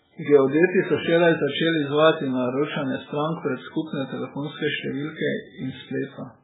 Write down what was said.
Geodeti so včeraj začeli izvajati naročanje strank prek skupne telefonske številke in spleta.